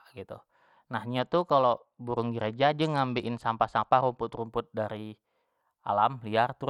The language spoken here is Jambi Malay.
gitu, nah nyo tuh kalo burung gereja dio tu ngambek in sampah-sampah, rumput-rumput dari alam lair, terus